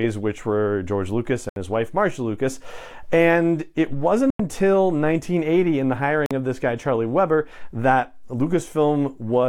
which were George Lucas and his wife Marcia Lucas. And it wasn't until 1980, in the hiring of this guy Charlie Weber, that Lucasfilm was